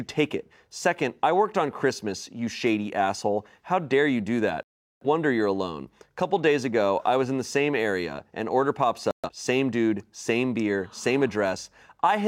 take it? Second, I worked on Christmas, you shady asshole. How dare you do that? wonder you're alone. Couple days ago, I was in the same area. and order pops Same dude, same beer, same address. I hit